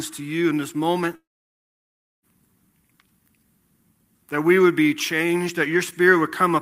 to you in this moment that we would be changed, that your Spirit would come